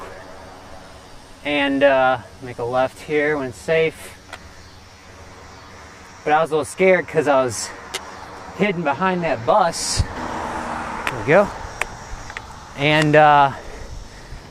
And uh, make a left here when it's safe. But I was a little scared because I was hidden behind that bus. There we go. And uh,